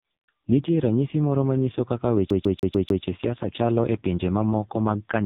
Nitie ranyisi moro manyiso kaka weche siasa chalo e pinje mamoko magkanyamwa.